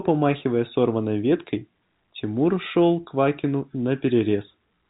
помахивая сорванной веткой, Тимур шел Квакину наперерез.